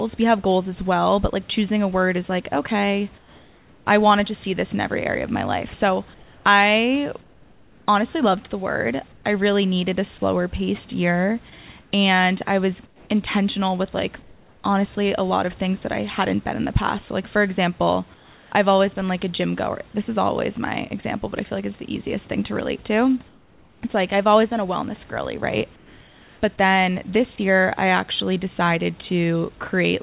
We have goals as well, but like choosing a word is like, okay, I wanted to see this in every area of my life. So I honestly loved the word. I really needed a slower paced year. And I was intentional with like, honestly, a lot of things that I hadn't been in the past. So, like, for example, I've always been like a gym goer. This is always my example, but I feel like it's the easiest thing to relate to. It's like I've always been a wellness girly, right? But then this year, I actually decided to create